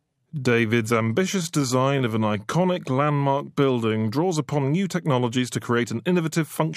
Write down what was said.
David's ambitious design of an iconic landmark building draws upon new technologies to create an innovative functional